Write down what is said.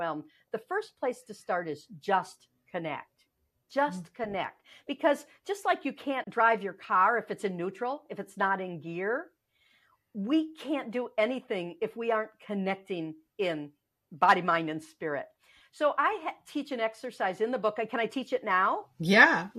the first place to start is just connect just mm. connect because just like you can't drive your car if it's in neutral if it's not in gear we can't do anything if we aren't connecting in body mind and spirit so I ha- teach an exercise in the book. Can I teach it now? Yeah,